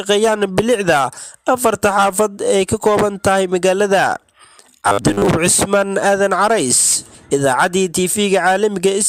shaqeeyaan bilicda afarta xaafad ay ka kooban tahay magaalada cabdinuur cusmaan aadan carays idaacaddii tv-ga caalamiga s